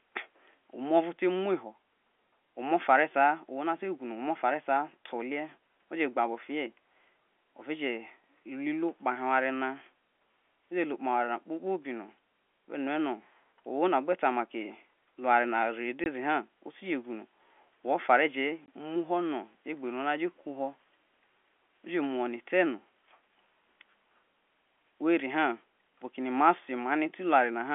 no ihio ne je ku ho. Oje mu ho ne ete̱ no, weri ho bo oke no ima so ima ne ati lu eware na